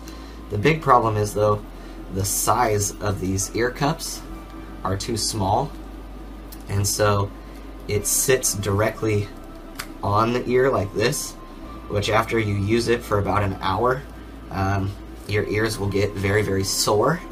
the big problem is though the size of these ear cups are too small and so it sits directly on the ear like this which after you use it for about an hour um, your ears will get very very sore